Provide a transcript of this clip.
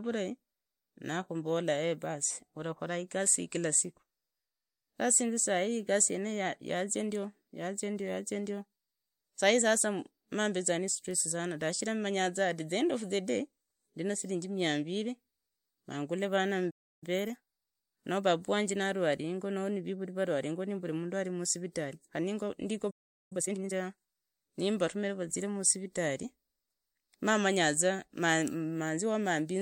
vurahi ra khuvola le bas urakhora igasi yereyi ya zia ndio wanje ra rwari ingo noo ni vivuri vaa rwari ingo ama mundu nari musirifari khari ni ngoba sendi ni mbarumira vazire musivitari maamanyaza ma nzie wa mbinze maambinzire